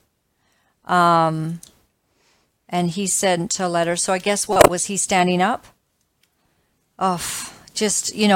Um, and he sent a letter. So I guess what was he standing up? Oh, just you know,